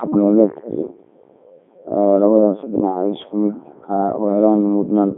hab nololeed ay labadaas dhinac si isku mid ah u helaan mudnaan.